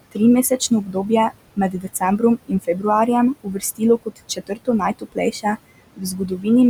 trimesečno obdobje med decembrom in februarjem uvrstilo kot četrto najtoplejše v zgodovini